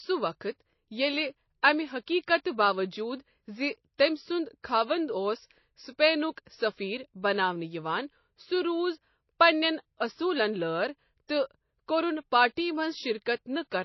سہ وقت ییٚلہِ امہِ حقیقتہٕ باوجوٗد زِ تٔمۍ سُنٛد خاوند اوس سپینک سفیر بناونہٕ یوان سہ روٗز پنین اصوٗلن لٲر تہٕ كورٗن پارٹی منٛز شركت نہٕ